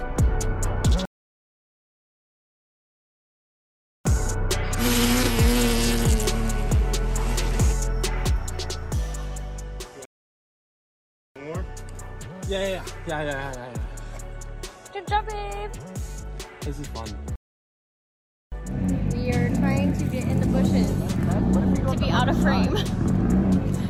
Yeah, yeah, yeah, yeah. Good job, babe. This is fun. We are trying to get in the bushes to be out of frame.